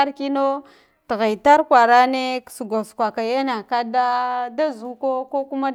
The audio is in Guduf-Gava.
tark kino tigha itar kwarane sugwa sukaka yena kada da zuko ko kuma